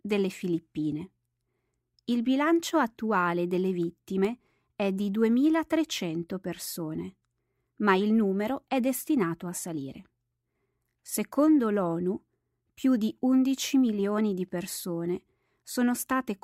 delle Filippine. Il bilancio attuale delle vittime è di 2.300 persone, ma il numero è destinato a salire. Secondo l'ONU, più di 11 milioni di persone sono state